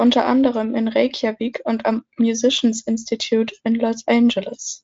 unter anderem in Reykjavík und am Musicians Institute in Los Angeles.